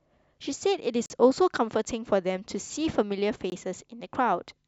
she said it is also comforting for them to see familiar faces in the crowd